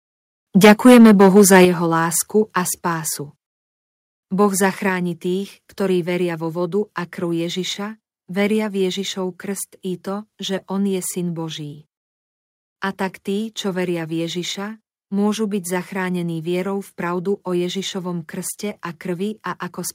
Ďakujeme Bohu za jeho lásku a spásu. Boh zachráni tých, ktorí veria vo vodu a krv Ježiša, veria v Ježišov krst i to, že on je syn Boží. A tak tí, čo veria v Ježiša, môžu byť zachránení vierou v pravdu o Ježišovom krste a krvi a ako